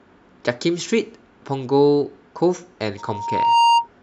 Jiak Kim Street Punggol Cove and Comcare